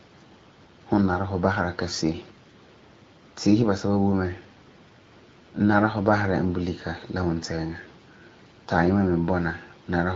fu nari fu basera ka se'em. Tiisi basɛba boi mɛ, nara fu basera e bulika la wuntɛɛŋa ti ayima mi bɔna nara